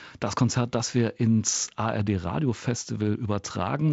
das Konzert, das wir ins ARD Radio Festival übertragen.